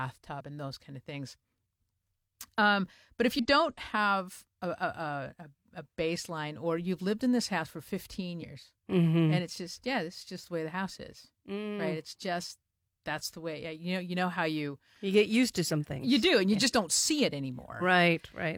bathtub and those kind of things. Um, but if you don't have a, a, a, a, baseline or you've lived in this house for 15 years mm-hmm. and it's just, yeah, this is just the way the house is, mm. right? It's just that's the way you know you know how you you get used to some things you do and you yeah. just don't see it anymore right right